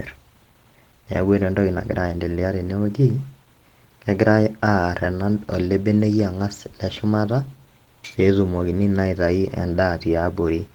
neaku ore entoki nagira aendelea tenewueji negirai aar elebeneyio angas leshumata petumokini naa aitau endaa tiabori .